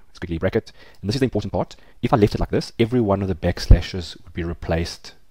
squiggly bracket. And this is the important part. If I left it like this, every one of the backslashes would be replaced